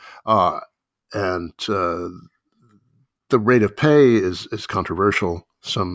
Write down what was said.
Uh, and uh, the rate of pay is, is controversial. Some